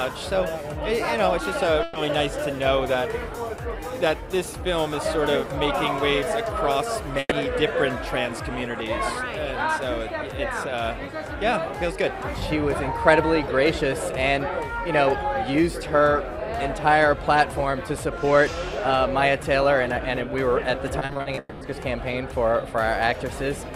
touch. So, it, you know, it's just a really nice to know that that this film is sort of making waves across many different trans communities. And so it, it's, uh, yeah, it feels good. She was incredibly gracious and, you know, used her entire platform to support uh, Mya Taylor, and, and, we were at the time running an Oscars campaign for, for our actresses,